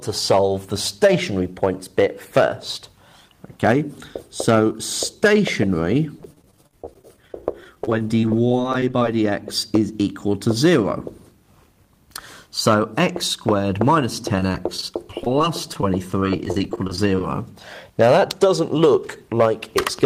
to solve the stationary points bit first. Okay, so stationary when dy by dx is equal to 0. So x squared minus 10x plus 23 is equal to 0. Now that doesn't look like it's